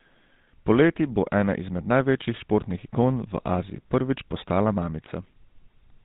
Poleti bo ena izmed največjih športnih ikon v Aziji prvič postala mamica.